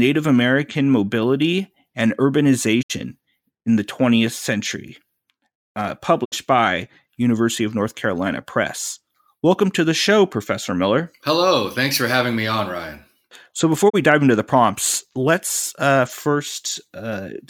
Native American mobility and urbanization in the 20th century, uh, published by University of North Carolina Press. Welcome to the show, Professor Miller. Hello. Thanks for having me on, Ryan. So, before we dive into the prompts, let's uh, first uh,